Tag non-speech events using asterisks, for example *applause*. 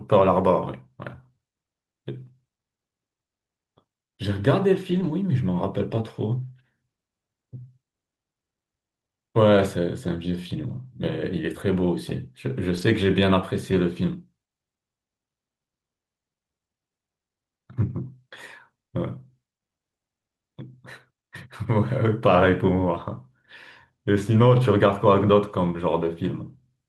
Pearl Harbor, ouais. ouais. J'ai regardé le film, oui, mais je m'en rappelle pas trop. Ouais, c'est, c'est un vieux film, ouais. mais il est très beau aussi. Je, je sais que j'ai bien apprécié le film. *laughs* Ouais, *laughs* Ouais, pareil pour moi. Et sinon, tu regardes quoi d'autre comme genre de film?